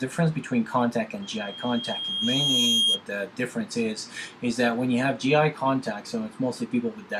difference between contact and GI contact. And mainly what the difference is, is that when you have GI contact, so it's mostly people with